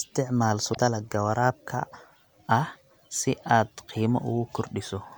Isticmaal dalagga waraabka ah si aad qiimo ugu kordhiso.